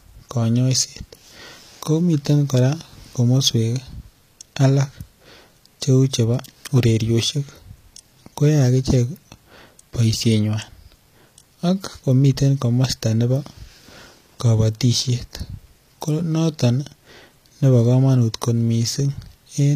kanyoiset komiten kora komoswek alak cheu chebo urerioshek koyoe akichek boishenywai ak komiten komosta nebo kabotishet ko noton nebo kamanut kot mising' en